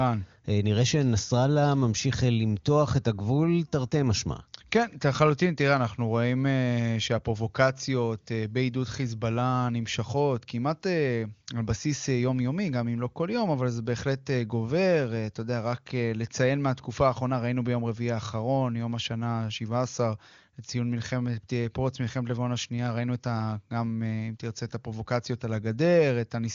ערן. נראה שנסראללה ממשיך למתוח את הגבול תרתי משמע. כן, לחלוטין. תראה, אנחנו רואים שהפרובוקציות בעידוד חיזבאללה נמשכות. כמעט אה, על בסיס אה, יומיומי, גם אם לא כל יום, אבל זה בהחלט אה, גובר. אתה יודע, רק לציין מהתקופה האחרונה, ראינו ביום רביעי האחרון, יום השנה ה-17, ציון מלחמת, אה, פרוץ מלחמת לבנון השנייה, ראינו את ה, גם, אה, אם תרצה, את הפרובוקציות על הגדר, את